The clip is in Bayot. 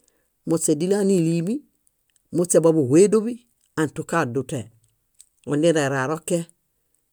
muśe dílianiliimi, muśe bobuhu édoḃi, ãtuka oduotẽhe. Ondineraroke,